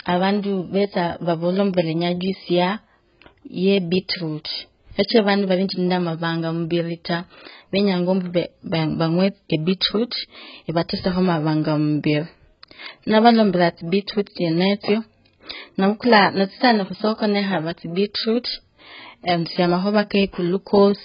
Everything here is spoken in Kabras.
avanti vetsanga vavola ombu everesie echuisi ya yepituruiti. Kochira avanti valichi nende umavanga mwimbili ta, venyanga ombu vanywe epituruiti evatasiakho amavanga, mwimbili, navaombiranya tsipituruiti tsenetso. Notsitsanga khusuka nekhava tsipituruiti, enduvia omakhova keikulu kosi,